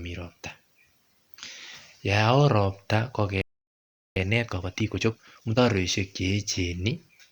Yoon oo ropta kokinet kabotik kochop mutaroishek cheecheni